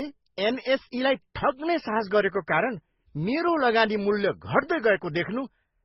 एनएसईलाई ठग्ने साहस गरेको कारण मेरो लगानी मूल्य घट्दै गएको देख्नु